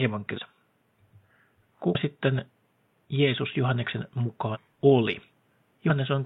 evankeliumissa kuka sitten Jeesus Johanneksen mukaan oli. Johannes on